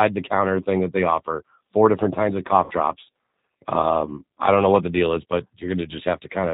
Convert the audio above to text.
the counter thing that they offer. Four different kinds of cough drops. Um, I don't know what the deal is, but you're going to just have to kind of